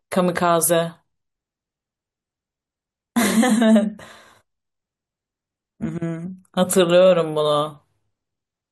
Kamikaze. Evet. Hı hı. Hatırlıyorum bunu.